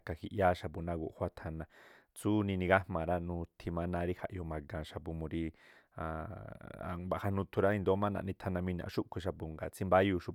na̱ka jiꞌyáá xa̱bu̱ náa̱ guꞌjuá thana, tsú niniga̱jma̱a̱ rá nuthi má náá rí jaꞌyoo ma̱ga̱a̱n xa̱bu̱ murí mba̱ꞌja nuthu rá i̱ndóó má naꞌni thana mina̱ꞌ xúꞌkhui̱ xa̱bu̱ ngaa̱ tsímbáyuu̱ xú